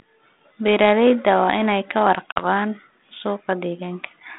Beeralayda waa inay ka warqabaan suuqa deegaanka.